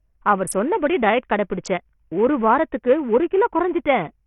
அவர் சொன்னபடி டயட் கடைபிடிச்சேன். ஒரு வாரத்துக்கு ஒரு கிலோ கொறஞ்சிட்டேன்.